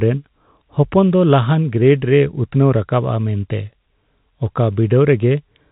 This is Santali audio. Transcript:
ᱟᱢᱨᱮᱱ ᱦᱚᱯᱚᱱ ᱫᱚ ᱞᱟᱦᱟᱱ ᱜᱨᱮᱰ ᱨᱮᱭ ᱩᱛᱷᱱᱟᱹᱣ ᱨᱟᱠᱟᱵᱚᱜᱼᱟ ᱢᱮᱱᱛᱮ ᱾ ᱚᱠᱟ ᱵᱤᱰᱟᱹᱣ ᱨᱮᱜᱮ